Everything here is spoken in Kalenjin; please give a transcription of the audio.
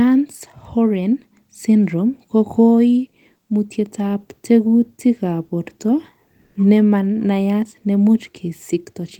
Nance Horan syndrome ko koimutietab tekutika borto nemanayat nemuch kesikto